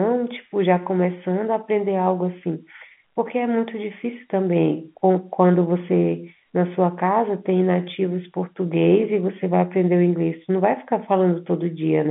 tipo, já começando a aprender algo assim. Porque é muito difícil também com- quando você, na sua casa, tem nativos português e você vai aprender o inglês. Tu não vai ficar falando todo dia,